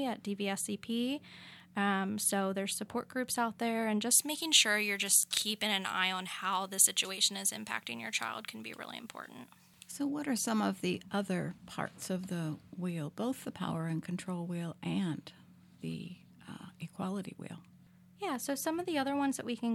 at DVSCP. Um, so there's support groups out there, and just making sure you're just keeping an eye on how the situation is impacting your child can be really important. So, what are some of the other parts of the wheel, both the power and control wheel and the uh, equality wheel? Yeah, so some of the other ones that we can